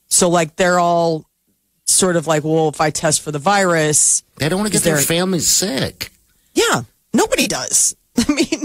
So, like, they're all sort of like, well, if I test for the virus, they don't want to get their family families sick. Yeah, nobody does. I mean,